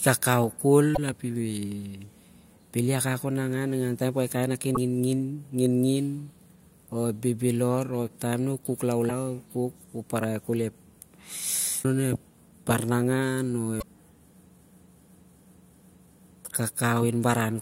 nah ki nginngin. o- ep bibilor o- ep taem nah u- kuk laulau, o- u- parai khol ep onep bar nangan o- kaikai in- baran